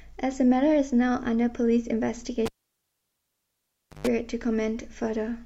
as the matter is now under police investigation appropriate to comment further